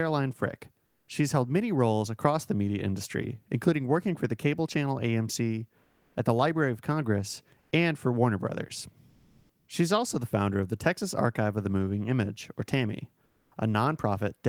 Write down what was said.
Caroline Frick. She's held many roles across the media industry, including working for the cable channel AMC, at the Library of Congress, and for Warner Brothers. She's also the founder of the Texas Archive of the Moving Image, or TAMI, a nonprofit